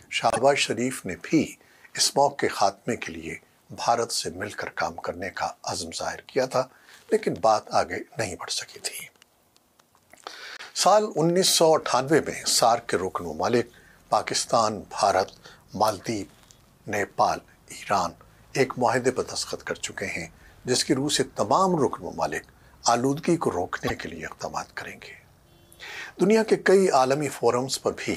شہباز شریف نے بھی اسموک کے خاتمے کے لیے بھارت سے مل کر کام کرنے کا عزم ظاہر کیا تھا لیکن بات آگے نہیں بڑھ سکی تھی سال انیس سو اٹھانوے میں سارک کے رکن ممالک پاکستان بھارت مالدیپ نیپال ایران ایک معاہدے پر دستخط کر چکے ہیں جس کی روح سے تمام رکن ممالک آلودگی کو روکنے کے لیے اقدامات کریں گے دنیا کے کئی عالمی فورمز پر بھی